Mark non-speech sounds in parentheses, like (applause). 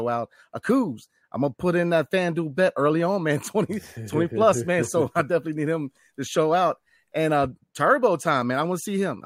out. Akuz, I'm gonna put in that FanDuel bet early on, man. (laughs) 20, 20 plus, man. So I definitely need him to show out. And uh Turbo time, man. I want to see him.